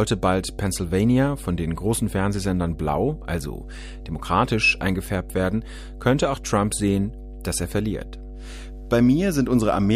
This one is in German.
bald Pennsylvania von den großen Fernsehsendern blau, also demokratisch, eingefärbt werden, könnte auch Trump sehen, dass er verliert. Bei mir sind unsere